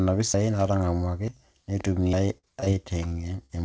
nena pisai naatang'amuaki neitumiyai aiting'e e